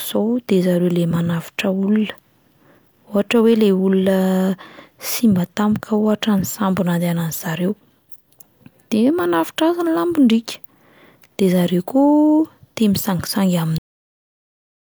izao de zareo le manavotra olona, ohatra hoe le olona simba tampoka ohatra ny sambo nandehanan'zareo de manavotra azy ny lambondriaka, de zareo koa tia misangisangy amin'ny